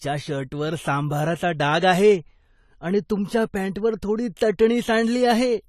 शर्टवर सांभाराचा डाग आहे आणि तुमच्या पॅन्टवर थोडी चटणी सांडली आहे.